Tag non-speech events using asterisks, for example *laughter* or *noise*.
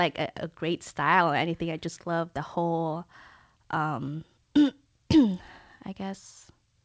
like a, a, great style or anything. I just love the whole, um, *clears throat* I guess,